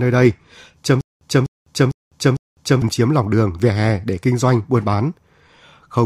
nơi đây, chấm lấn chiếm lòng đường, vỉa hè để kinh doanh, buôn bán. Không